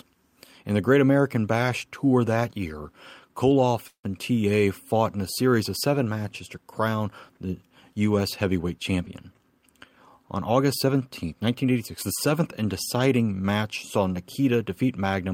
In the Great American Bash tour that year, Koloff and TA fought in a series of seven matches to crown the U.S. heavyweight champion. On August 17, 1986, the seventh and deciding match saw Nikita defeat Magnum